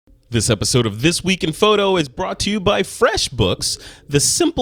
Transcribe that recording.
This episode of This Week in Photo is brought to you by FreshBooks, the simple